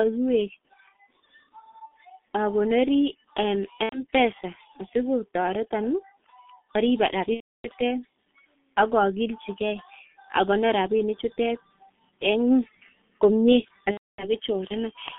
kokiweg akonori en M-Pesa asikotoreton arib rabishek chutet ak okiljige akonor rabinik chutet en komie asimakichorenan.